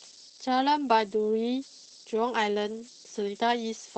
Jalan Baiduri Jurong Island Seletar East